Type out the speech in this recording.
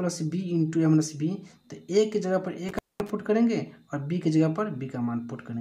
plus B into A minus B तो A की जगह पर ए पुट करेंगे और बी की जगह पर बी का मान पुट करेंगे